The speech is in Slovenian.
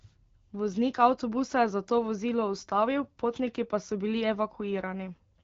Voznik avtobusa je zato vozilo ustavil, potniki pa so bili evakuirani.